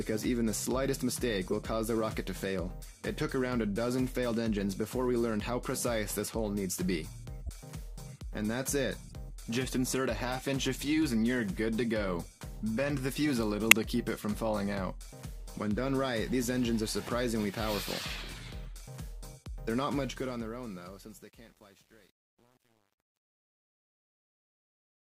because even the slightest mistake will cause the rocket to fail. It took around a dozen failed engines before we learned how precise this hole needs to be. And that's it. Just insert a half inch of fuse and you're good to go. Bend the fuse a little to keep it from falling out. When done right, these engines are surprisingly powerful. They're not much good on their own though, since they can't fly straight. Launching one just makes it spin in circles.